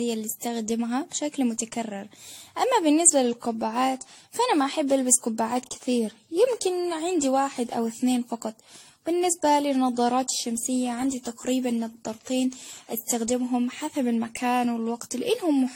اللي أستخدمها بشكل متكرر، أما بالنسبة للقبعات فأنا ما أحب ألبس قبعات كثير، يمكن عندي واحد، أو إثنين فقط.، بالنسبة للنظارات الشمسية عندي تقريبا نضارتين أستخدمهم حسب المكان والوقت، لإنهم